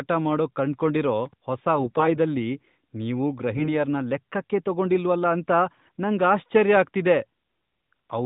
ಮಾಡೋಕ್ ಕಂಡ್ಕೊಂಡಿರೋ ಹೊಸ ಉಪಾಯ್ದಲ್ಲಿ ನೀವು ಗೃಹಿಣಿಯರ್ನ ಲೆಕ್ಕಕ್ಕೇ ತಗೊಂಡಿಲ್ವಲ ಅಂತ ನಂಗ್ ಆಶ್ಚರ್ಯ ಆಗ್ತಿದೆ,